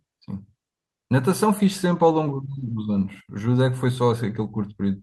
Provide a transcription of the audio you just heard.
sim. Natação fiz sempre ao longo dos anos. Judo é que foi só assim, aquele curto período de